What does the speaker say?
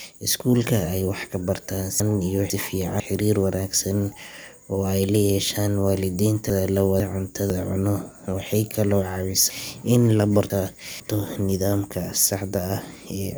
iskuulka ay wax ku bartaan si fiican iyo xiriir wanaagsan oo ay la yeeshaan waalidiinta cuntada la wada cuno waxay kaloo caawisaa in la barto nidaamka saxda ah ee